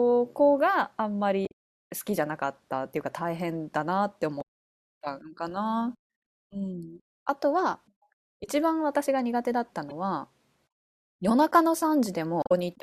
そこがあんまり好きじゃなかったっていうか、大変だなって思たのかな。うん。あとは、一番私が苦手だったのは、夜中の3時でもに行って